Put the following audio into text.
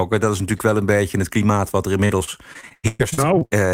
dat is natuurlijk wel een beetje het klimaat wat er inmiddels heerst. Nou, eh,